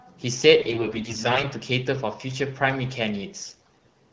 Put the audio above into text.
he said it will be designed to cater for future primary care needs